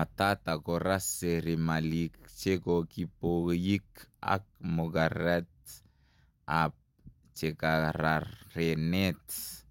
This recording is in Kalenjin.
matata kora serimalik chekokipoyik ak mogaret ap chekararenet